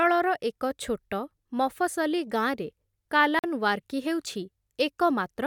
କେରଳର ଏକ ଛୋଟ, ମଫସଲି ଗାଁରେ କାଲାନ୍ ୱାର୍କି ହେଉଛି ଏକମାତ୍ର